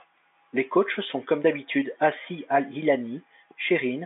Les coachs sont comme d'habitude Assi Al Hillani, Sherine,